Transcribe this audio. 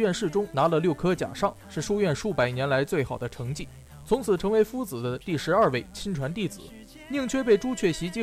院试中拿了六科甲上，是书院数百年来最好的成绩。从此成为夫子的第十二位亲传弟子。宁缺被朱雀袭击